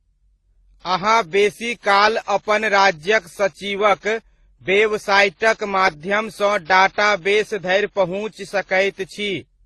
अहाँ बेसीकाल अपन राज्यक सचिवक वेबसाइटक माध्यमसँ डाटाबेस धरि पहुँचि सकैत छी।